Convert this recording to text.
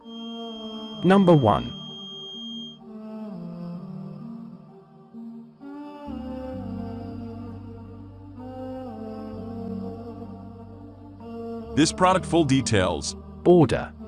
Number 1 This product full details. Order.